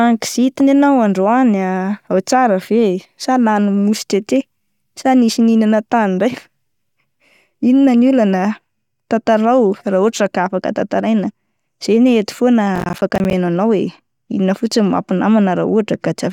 kizitina ianao androany ah, ao tsara ve eh? Sa lanin'ny mosy tsetse sa nisy nihinana tany indray, inona ny olana ah, tantarao raha ohatra ka afaka tantaraina ah, zay anie ato foana afaka mihaino anao eh, inona fotsiny no maha mpinamana raha tsy